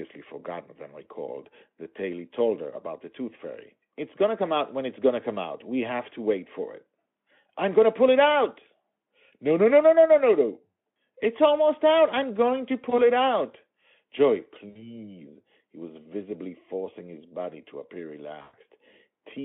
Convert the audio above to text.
obviously forgotten and recalled the tale he told her about the Tooth Fairy. It's gonna come out when it's gonna come out. We have to wait for it. I'm gonna pull it out! No, no, no, no, no, no, no, no. It's almost out. I'm going to pull it out. Joy, please. He was visibly forcing his body to appear relaxed.